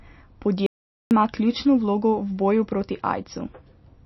Podjetje ima ključno vlogo v boju proti aidsu.